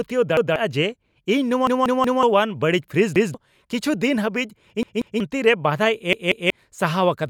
ᱯᱟᱹᱛᱭᱟᱹᱣ ᱫᱟᱲᱮᱭᱟᱜᱼᱟ ᱡᱮ ᱤᱧ ᱱᱚᱶᱟ ᱰᱷᱚᱨᱚᱰᱷᱚᱨᱚᱼᱟᱱ, ᱵᱟᱹᱲᱤᱡ ᱯᱷᱨᱤᱡᱽ ᱫᱚ ᱠᱤᱪᱷᱩ ᱫᱤᱱ ᱦᱟᱹᱵᱤᱡ ᱤᱧᱟᱹᱜ ᱥᱟᱹᱱᱛᱤ ᱨᱮ ᱵᱟᱫᱷᱟᱭ ᱮᱢ ᱨᱮᱧ ᱥᱟᱦᱟᱣ ᱟᱠᱟᱫᱟ